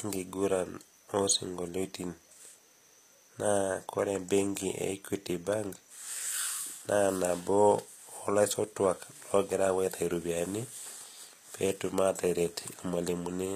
enkiguran oo isinkoliotin. Naa ore embenki e equity bank naa naboo olaisotuak ogira apuo aitayu iropiani pee etum ataret ilmwalimuni